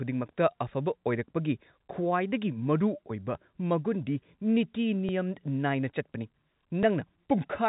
ꯈꯨꯗꯤꯡꯃꯛꯇ ꯑꯐꯕ ꯑꯣꯏꯔꯛꯄꯒꯤ ꯈ꯭ꯋꯥꯏꯗꯒꯤ ꯃꯔꯨꯑꯣꯏꯕ ꯃꯒꯨꯟꯗꯤ ꯅꯤꯇꯤ ꯅꯤꯌꯝ ꯅꯥꯏꯅ ꯆꯠꯄꯅꯤ꯫ ꯅꯪꯅ ꯄꯨꯡꯈꯥꯏ